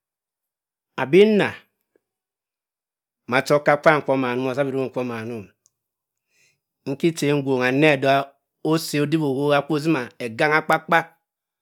abi nna macha okakwam kwo omamnum ozap irohm kwa omamum nki chen ngwohnga nne da osi odabi hoha osima eganga kpakpa